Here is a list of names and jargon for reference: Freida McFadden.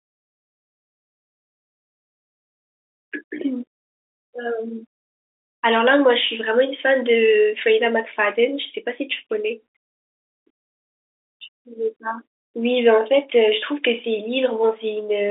Euh, alors là, moi, je suis vraiment une fan de Freida McFadden. Je sais pas si tu connais. C'est ça. Oui, ben en fait, euh, je trouve que ces livres, bon, c'est une,